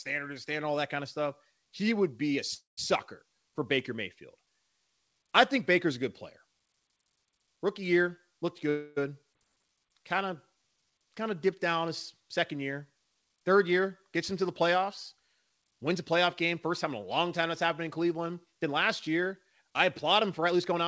standard and stand, all that kind of stuff. He would be a sucker for Baker Mayfield. I think Baker's a good player. Rookie year, looked good. Kind of kind of dipped down his second year, Third year, gets into to the playoffs, wins a playoff game. First time in a long time that's happened in Cleveland. Then last year, I applaud him for at least going